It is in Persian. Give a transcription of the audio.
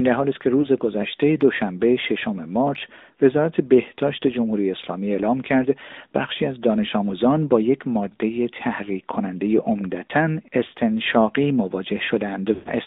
در حالی است که روز گذشته دوشنبه ششم مارچ وزارت بهداشت جمهوری اسلامی اعلام کرد بخشی از دانش آموزان با یک ماده تحریک کننده عمدتا استنشاقی مواجه شدند و